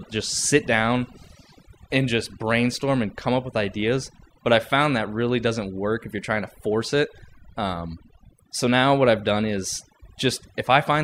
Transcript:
just sit down and just brainstorm and come up with ideas, but I found that really doesn't work if you're trying to force it. Um, so now what I've done is just if I find